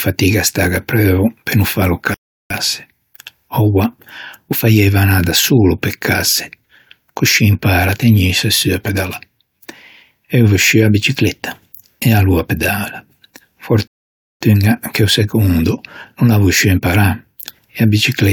fadiga à stâghe apreuo pe no fâlo cazze. Oua ô faieiva anâ da solo pe cazze coscì impara à tegnise sciù e pedalâ. T'æ òsciuo a bicicletta? E aloa pedala. Fortuña che o secondo o n'à osciuo imparâ e a bicicletta